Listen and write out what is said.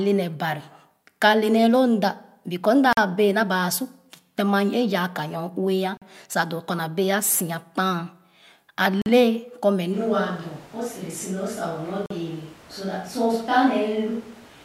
nee ban ka nee loo mda because m da bee naa ba su te ma nyo ve a doo kͻ naa bee a sia kpae ale kͻ mε. nu waa doo o sere si lo sa o nor lεεlε so that pya nee elu